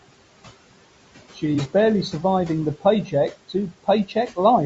She is barely surviving the paycheck to paycheck life.